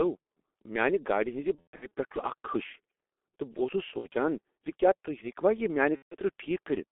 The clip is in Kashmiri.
! میانہِ گاڑِ ہٕنز باڑی پؠٹھ چھ اکھ کِھش، تہٕ بہٕ اوسُس سونٛچان ز کیا تہۍ ہؠکو یہ میانہ خٲطرٕ ٹھیک کٔرتھ۔